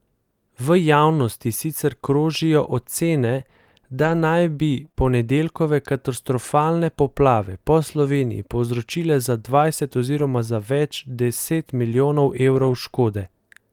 V javnosti sicer krožijo ocene, da naj bi ponedeljkove katastrofalne poplave po Sloveniji povzročile za dvajset oziroma za več deset milijonov evrov škode.